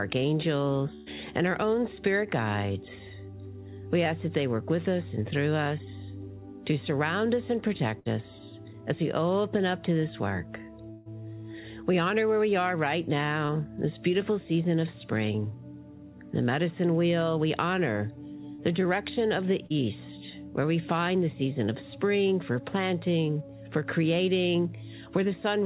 archangels, and our own spirit guides, we ask that they work with us and through us to surround us and protect us as we open up to this work. We honor where we are right now, this beautiful season of spring the medicine wheel, we honor the direction of the east, where we find the season of spring for planting, for creating, where the sun